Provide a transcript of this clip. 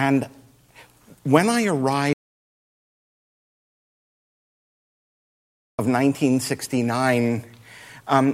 And when I arrived of 1969, um,